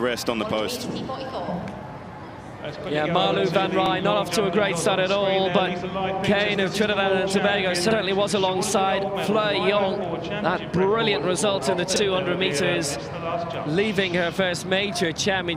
rest on the post. Yeah, Marlou Van Rhijn not off to a great start at all, but Cain of Trinidad and Tobago certainly was alongside Fleur Jong. That brilliant result in the 200 metres, leaving her first major